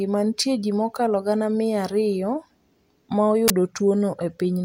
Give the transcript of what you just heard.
nitie ji mokalo gana gi gana mia ariyo ma oyudo tuwono e pinyno.